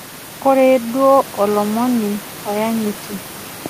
Koree duo olomoni oyanyiti.